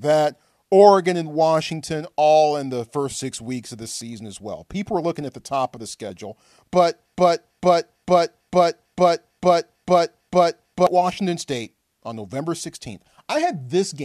that. Oregon and Washington all in the first six weeks of the season as well. People are looking at the top of the schedule, but Washington State on November 16th. I had this